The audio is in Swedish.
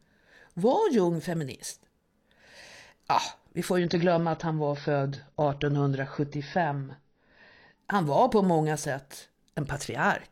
Var Jung feminist? Ja, vi får ju inte glömma att han var född 1875. Han var på många sätt en patriark.